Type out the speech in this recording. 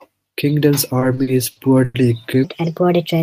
Kingdom's army is poorly equipped and poorly trained to fight the